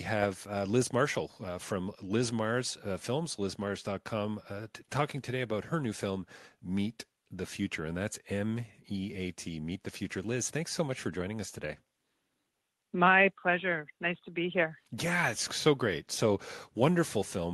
have uh, Liz Marshall uh, from Liz Mars uh, Films, lizmars.com, uh, t- talking today about her new film, Meat the Future. And that's M E A T, Meat the Future. Liz, thanks so much for joining us today. My pleasure. Nice to be here. Yeah, it's so great. So wonderful film.